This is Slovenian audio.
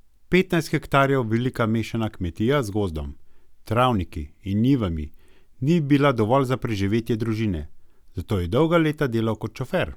Petnajst hektarjev velika mešana kmetija z gozdom, travniki in njivami ni bila dovolj za preživetje družine, zato je dolga leta delal kot šofer.